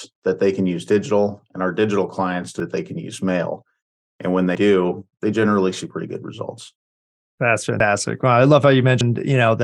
that they can use digital, and our digital clients to that they can use mail. And when they do, they generally see pretty good results. That's fantastic. Well, I love how you mentioned, you know, the